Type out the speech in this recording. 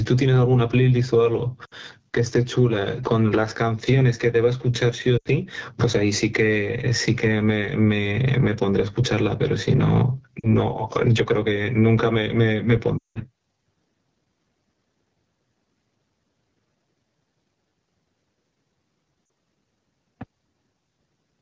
tú tienes alguna playlist o algo que esté chula con las canciones que deba escuchar sí o sí, pues ahí sí que, sí que me, me, me pondré a escucharla, pero si no, no, yo creo que nunca me, me me pondría.